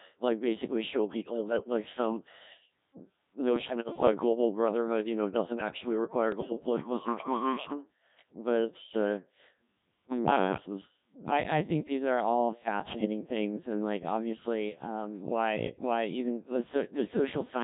like basically show people that like some notion of uh, global brotherhood, you know, doesn't actually require global political centralization. But uh, know, uh, this is I, I mm-hmm. think these are all fascinating things, and like obviously, um, why why even let's so the social science